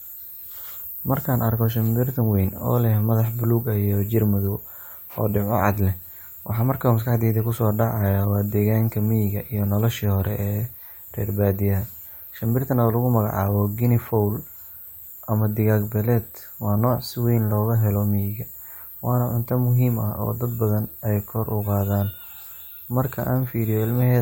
Markaan arko shimbirtan weyn ee leh madax buluug ah iyo jir madaw oo dhibco cad leh, waxa markiiba maskaxdayda ku soo dhaca waa deegaanka miyiga iyo noloshii hore ee reer baadiyaha. Shimbirtan oo lagu magacaabo Guinea fowl ama digaag beeleed, waa nooc si weyn looga helo miyiga, waana cunto muhiim ah oo dad badan ay kor u qaadaan. Marka aan fiiriyo ilmaheeda